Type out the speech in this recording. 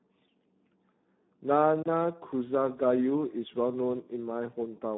Nanakusa Gayu is well known in my hometown